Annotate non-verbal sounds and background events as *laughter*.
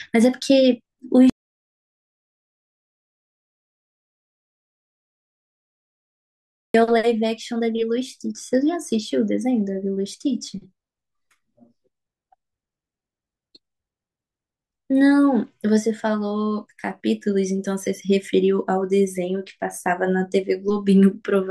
mas é porque os é o live action da Lilo e Stitch. Você já assistiu o desenho da Lilo e Stitch? Não, você falou capítulos, então você se referiu ao desenho que passava na TV Globinho, *laughs*